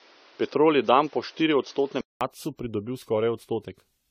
Petrol je dan po štiriodstotnem padcu pridobil skoraj odstotek.